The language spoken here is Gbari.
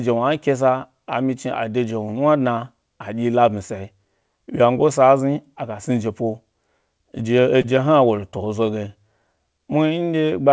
jewnua kesa a myi chni ade jemu numa dna aɗyi la ɓmisayi, wyango sa zni aga sni jepo to, eje hna woloto zo ge. Muhni nɗye